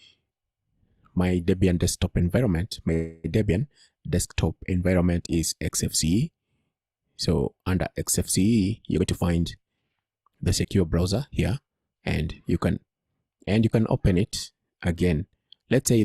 my Debian desktop environment, my Debian desktop environment is XFCE. So under XFCE, you're going to find the secure browser here and you can and you can open it again. Let's say